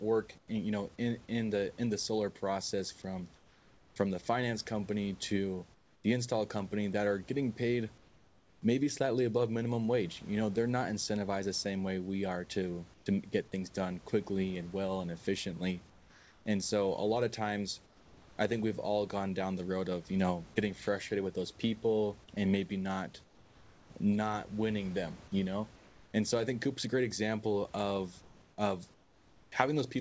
work in, you know in in the in the solar process from from the finance company to the install company that are getting paid maybe slightly above minimum wage you know they're not incentivized the same way we are to to get things done quickly and well and efficiently and so a lot of times i think we've all gone down the road of you know getting frustrated with those people and maybe not not winning them you know and so I think Coop's a great example of of having those